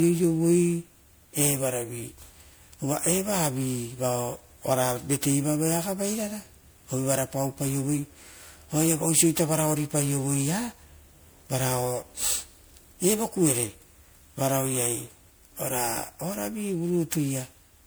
aioiovoi evaravi va evara ora vateira evoea agavairara, oire vana paupau rovoi oisi itarara oripaiovoi varao evo kuro varia ra oara oaravivu nituia